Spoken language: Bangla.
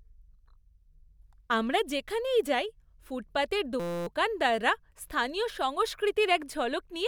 আমরা যেখানেই যাই, ফুটপাতের দোকানদাররা স্থানীয় সংস্কৃতির এক ঝলক নিয়ে